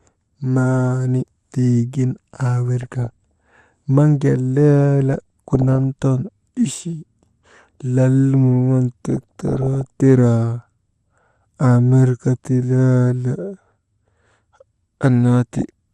naanik tiigin aa wir kaa maŋ jaa laala Kundan ton ichi lal murŋon ti taraa teraa, aa mirka ti laala, annaa ti